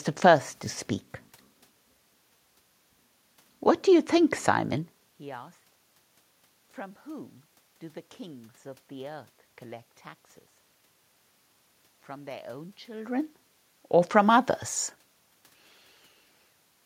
the first to speak. What do you think, Simon? he asked. From whom do the kings of the earth collect taxes? from their own children or from others?